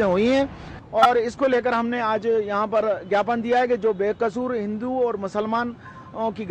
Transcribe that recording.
हुई हैं और इसको लेकर हमने आज यहाँ पर ज्ञापन दिया है कि जो बेकसूर हिंदू और मुसलमान की